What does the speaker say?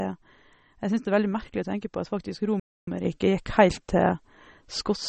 Jeg syns det er veldig merkelig å tenke på at faktisk Romerriket gikk heilt til skotske